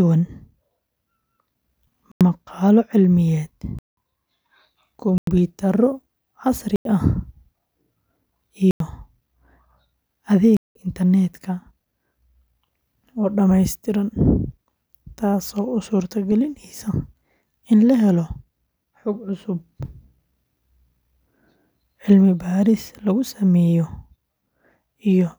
duwan, maqaallo cilmiyeed, kombiyuutarro casri ah, iyo adeeg internet-ka oo dhameystiran, taasoo u suurta gelinaysa in la helo xog cusub, cilmi-baadhis lagu sameeyo, iyo